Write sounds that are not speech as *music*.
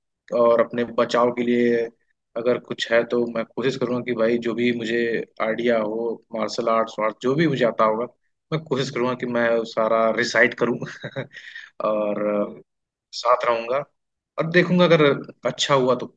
और अपने बचाव के लिए अगर कुछ है तो मैं कोशिश करूंगा कि भाई जो भी मुझे आइडिया हो मार्शल आर्ट्स वार्ट जो भी मुझे आता होगा मैं कोशिश करूंगा कि मैं वो सारा रिसाइट करूं *laughs* और अ, साथ रहूंगा और देखूंगा अगर अच्छा हुआ तो